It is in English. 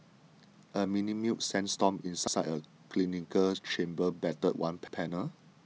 a mini mu sandstorm inside a cylindrical chamber battered one panel